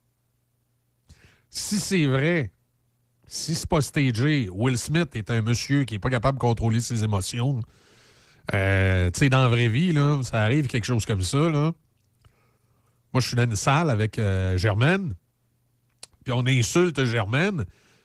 si c'est vrai, si c'est pas stagé, Will Smith est un monsieur qui est pas capable de contrôler ses émotions. Euh, tu sais, dans la vraie vie, ça arrive quelque chose comme ça. Moi, je suis dans une salle avec euh, Germaine, puis on insulte Germaine.